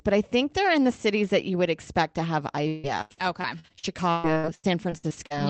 but I think they're in the cities that you would expect to have IVF. Okay, Chicago, San Francisco,